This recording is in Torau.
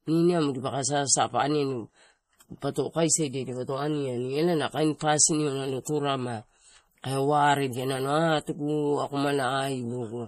Niniamu dipa ka sasapa aniani pato kaisaedia dipo to aniani ela na kain pasiniua nalo turarema kae warediama nalo atugu akomala aibigu.